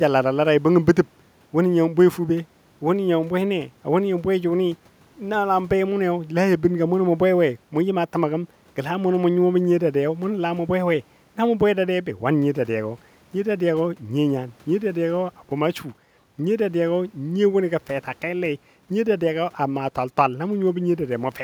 a lara larai bəngɔ bətəb wʊnɨyo bwe fube, wʊnɨyo bwene, a wʊnɨ bwe jʊnɨ nala be a mʊniyo na ja bən gɔ a mʊnɔ mɔ bwe we? Mu yɨm təmɔ gəm la munɔ mʊ nyuwabɔ nyiyo dadiyai mʊno la mu bwe we? Na mʊ bwe dadiya be wan nyiyo dadiyagɔ, nyiyo dadiyagɔ n nyiyo nyan, nyiyo dadiyagɔ a bʊma su, nyiyo dadiya gɔ nyiyo wʊnɨ gə fɛta kellei, nyiyo dadiya gɔ a twal twal, na mʊ nyuwa bɔ nyiyo dadiyai mu